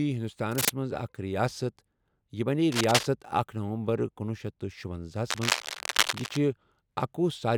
ہِندوستانَس مَنٛز اَکھ رِیاسَتھ یہِ بَنی رِیاسَتھ اکھ نَوَمبَر کنوُہ شیتھ تہٕ شُۄنزہَس مَنٛز یہِ چھِ اکوُہ سارِوٕے